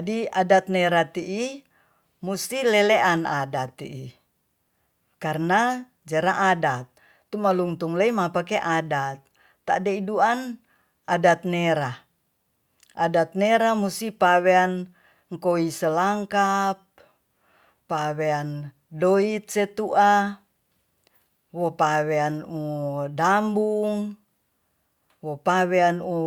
jadi adat nera tii musti lelean adat tii karna jera adat tumaluntung lei mapake adat ta'de duan adat nera- mosipawean engkoiselangka pawean doid setua wo pawean modambung wo paweaan